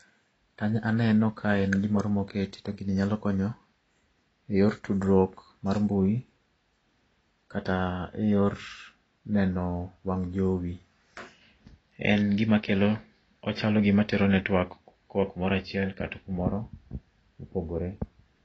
to aneno ka en gimoro moket to gini nyalo konyo eyor tudruok eyor mbui, kata eyor neno wang' jowi. En gima kelo ochalo gima tero network koa kumoro achiel kata kumoro mopogore.